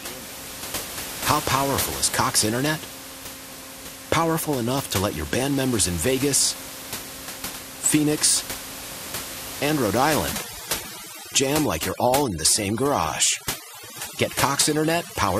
Network. How powerful is Cox Internet? Powerful enough to let your band members in Vegas, Phoenix, and Rhode Island jam like you're all in the same garage. Get Cox Internet powered